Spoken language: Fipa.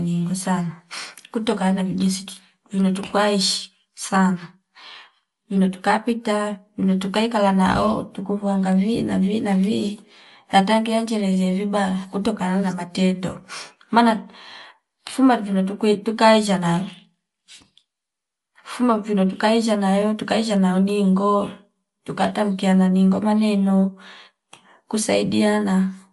yani kusang kutokana na jinsi tu vino tukaishi sana vino tukapita vino tukaikala nao tuku vwanga vi na vi na vi tatange achelenje vibaya kutokana na matendo maana fuma vino tukui tukaizshala fuma vino tukazsha nayo tukazsha nayo ningo tukatamkiana ningo maneno kusaididana